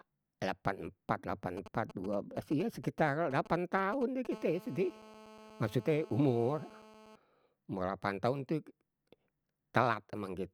lapan empat, lapan empat, dua belas, ya sekitar lapan tahun deh kite sd. Maksudnye umur, umur 8 tahun tuh telat emang